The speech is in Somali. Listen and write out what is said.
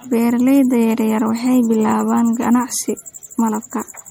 Beeralayda yaryar waxay bilaabaan ganacsi malabka.